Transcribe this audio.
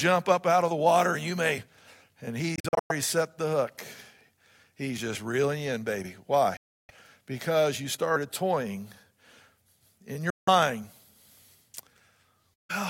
jump up out of the water, and you may, and he's already set the hook. He's just reeling you in, baby. Why? Because you started toying in your mind. Well,